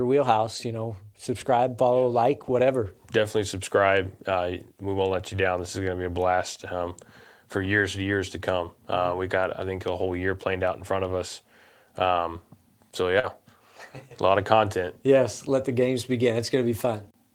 wheelhouse, you know, subscribe, follow, like, whatever. Definitely subscribe. Uh, we won't let you down. This is going to be a blast um, for years and years to come. Uh, we got, I think, a whole year planned out in front of us. Um, so, yeah, a lot of content. yes, let the games begin. It's going to be fun.